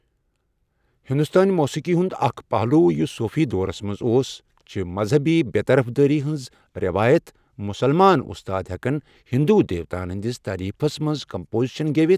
ہندوستٲنی موسیٖقی ہُنٛد اکھ پہلو یُس صوٗفی دورَس منٛز اوس چھِ مذہبی بےٚ طرف دٲری ہنٛز رٮ۪وایت مسلمان استاد ہَٮ۪کہن ہندو دیوتاہن ہٕنٛدس تعریٖفس منٛز کمپوزیشن گیٚوِتھ